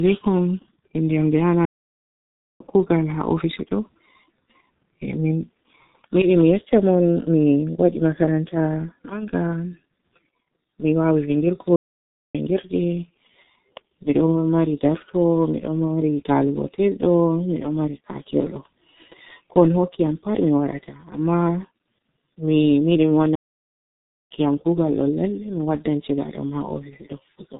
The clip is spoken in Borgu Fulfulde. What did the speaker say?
alaikum innde am Diana kuugal haa ofis e ɗo. Min-mi yiɗi mi yecca mon mi waaɗi makaran ta manga, mi waawi wiirdirgo, njanngirde, mi ɗo maari dafto, mi ɗo maari taluwatelɗo, mi ɗo maari katirɗo. Kon hokki am pat mi waadata amma mi yiɗi mi-mi wanna hokki am kuugal ɗo lallay mi waddan ceegadam e ofis e ɗo.usoko.